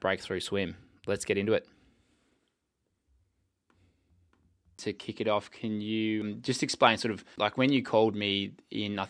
breakthrough swim. Let's get into it. To kick it off, can you um, just explain sort of like when you called me in? I